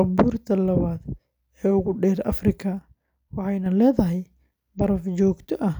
buurta labaad ee ugu dheer Afrika, waxayna leedahay baraf joogto ah